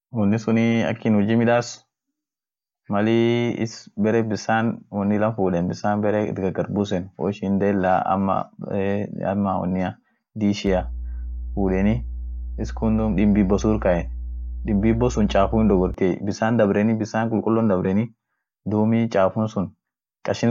Saanii ak inin taimuan ijeem. woni isaanai periodic vibration yedeni, ama musculata yedeni woni suunti isaabai. duum frequency isanii barum tokotu ijet. akasiit